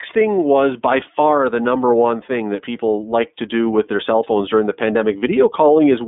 texting was by far the number one thing that people like to do with their cell phones during the pandemic. Video calling is